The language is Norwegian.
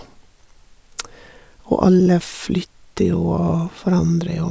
Og alle flytter jo og forandrer jo...